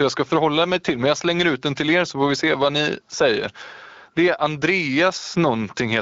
hur jag ska förhålla mig till men jag slänger ut den till er så får vi se vad ni säger. Det är Andreas någonting heter